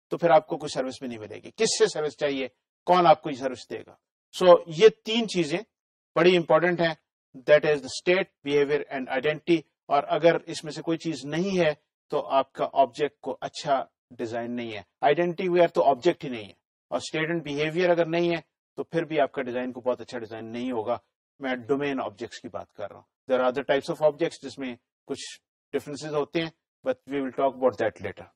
तो फिर आपको कोई सर्विस भी नहीं मिलेगी किससे सर्विस चाहिए कौन आपको ये सर्विस देगा सो so, ये तीन चीजें बड़ी इंपॉर्टेंट हैं that is the state behaviour and identity और अगर इसमें से कोई चीज नहीं है तो आपका ऑब्जेक्ट को अच्छा डिजाइन नहीं है आइडेंटिटी वेयर तो ऑब्जेक्ट ही नहीं है और स्टेट एंड बिहेवियर अगर नहीं है तो फिर भी आपका डिजाइन को बहुत अच्छा डिजाइन नहीं होगा मैं डोमेन ऑब्जेक्ट्स की बात कर रहा हूँ there are other types of objects जिसमें कुछ डिफरेंसेस होते हैं but we will talk about that letter